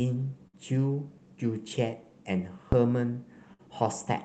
Ying Chew Joo Chiat and Herman Hochstadt